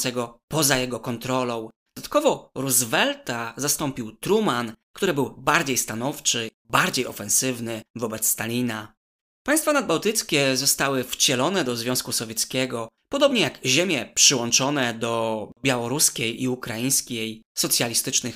poza jego kontrolą. Dodatkowo Roosevelta zastąpił Truman, który był bardziej stanowczy, bardziej ofensywny wobec Stalina. Państwa nadbałtyckie zostały wcielone do Związku Sowieckiego, podobnie jak ziemie przyłączone do białoruskiej i ukraińskiej socjalistycznych